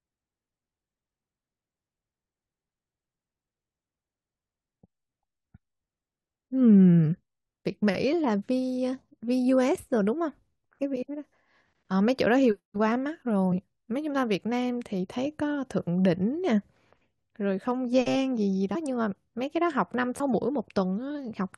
hmm Việt Mỹ là V VUS rồi đúng không? Cái V đó. Ờ, mấy chỗ đó thì quá mắc rồi. Mấy chúng ta Việt Nam thì thấy có Thượng Đỉnh nè, rồi không gian gì gì đó nhưng mà mấy cái đó học 5 6 buổi một tuần á, học